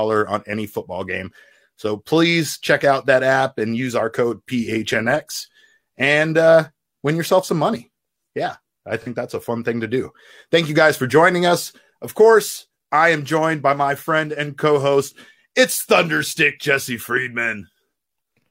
on any football game. So please check out that app and use our code PHNX and uh, win yourself some money. Yeah, I think that's a fun thing to do. Thank you guys for joining us. Of course, I am joined by my friend and co host, it's Thunderstick Jesse Friedman.